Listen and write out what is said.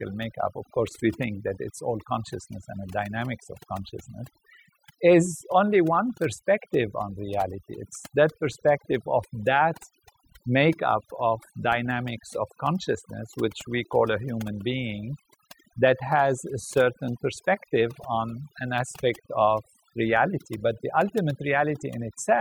makeup, of course, we think that it's all consciousness and the dynamics of consciousness, is only one perspective on reality. It's that perspective of that makeup of dynamics of consciousness, which we call a human being, that has a certain perspective on an aspect of reality. But the ultimate reality in itself